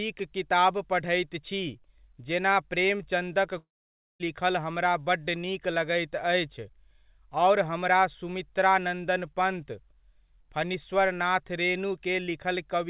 किताब पढ़ैत छी, जेना प्रेमचन्दक लिखल हमरा बड्ड नीक लगैत अछि आओर हमरा सुमित्रा नन्दन पन्त, फणीश्वर नाथ रेणु के लिखल